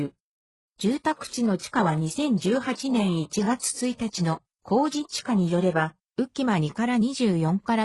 る。住宅地の地価は2018年1月1日の工事地価によれば、浮間2から24から